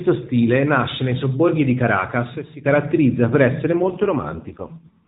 stile nasce nei sobborghi di Caracas e si caratterizza per essere molto romantico.